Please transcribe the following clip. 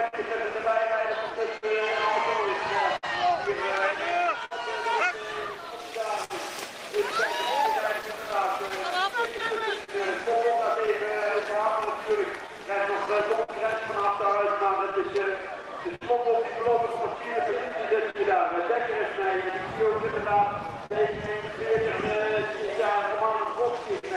ja, we dekken er mee. En ik zie ook inderdaad tegen uh, die daar gewoon een eh,